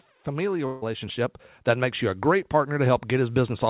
familial relationship, that makes you a great partner to help get his business off